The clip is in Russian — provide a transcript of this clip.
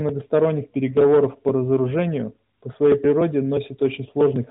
многосторонних переговоров по разоружению по своей природе носит очень сложный